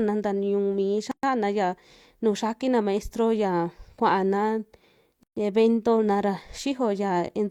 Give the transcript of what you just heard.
nta ñu'u mii xiana ya nuj xiakina maestro xia kuaana eventona ra xiyo ya